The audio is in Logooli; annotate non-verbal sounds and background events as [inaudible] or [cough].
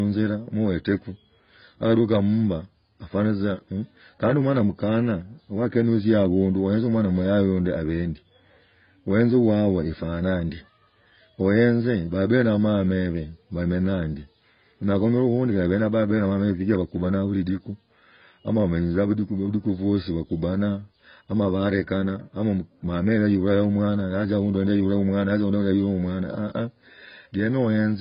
Khunjila noeteks naluka mmba ofwani tza, vaani omwana mukana wakenya otzie obunds oenze omwano muyayi ndio abele ndie. Oenzi wabwa ifwana ndie. Oenze babi [hesitation] na mama ebe bamenyaa ndie. Onyala khunyola aundi babae na mama ebe bakhupananga bulitukhu, nomba bamenyanya butikhs bwosi bakhupanara, ama barekana nomba mama waibisla tza omwana natzia abundu waibula tza omwana aa, kenyekha oenze